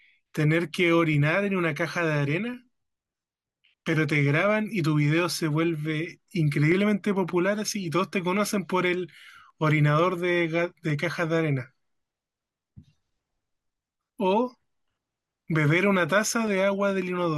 ¿Tener que orinar en una caja de arena pero te graban y tu video se vuelve increíblemente popular así y todos te conocen por el orinador de, ga- de cajas de arena o beber una taza de agua del inodoro.